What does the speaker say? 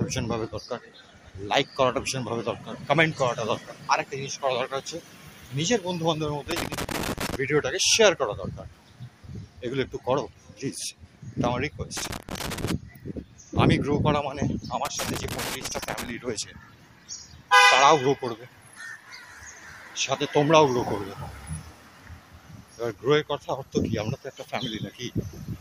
ভীষণভাবে দরকার লাইক করাটা ভীষণভাবে দরকার কমেন্ট করাটা দরকার আরেকটা জিনিস করা দরকার হচ্ছে নিজের বন্ধুবান্ধবের মধ্যে যদি ভিডিওটাকে শেয়ার করা দরকার এগুলো একটু করো প্লিজ এটা আমার রিকোয়েস্ট আমি গ্রো করা মানে আমার সাথে যে পঁয়ত্রিশটা ফ্যামিলি রয়েছে তারাও গ্রো করবে সাথে তোমরাও গ্রো করবে এবার গ্রোয়ের কথা অর্থ কি আমরা তো একটা ফ্যামিলি নাকি